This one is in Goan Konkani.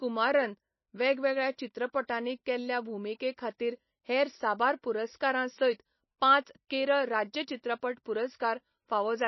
श्रीकुमारान वेगवेगळ्या चित्रपटांनी केल्ल्या भुमिके खातीर हेर साबार पुरस्कारां सयत पांच केरळ राज्य चित्रपट पुरस्कार फावो जाले.